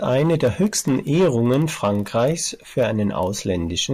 eine der höchsten Ehrungen Frankreichs für einen ausländischen